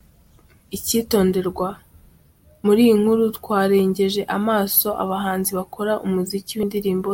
Icyitonderwa: Muri iyi nkuru twarengeje amaso abahanzi bakora umuziki w’indirimbo